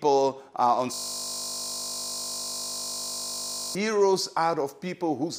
people uh, on heroes out of people whose